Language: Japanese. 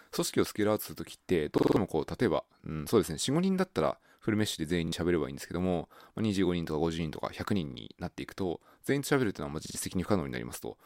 組織をスケールアウトするときって、どうしてもこう、例えば、うん、そうですね、4、5人だったら、フルメッシュで全員に喋ればいいんですけども、ま25人とか50人とか100人になっていくと、全員と喋るというのはま事実的に不可能になりますと。